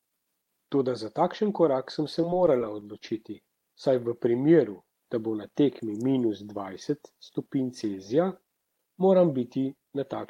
Toda za takšen korak sem se morala odločiti, saj v primeru, da bo na tekmi minus dvajset stopinj Celzija, moram biti na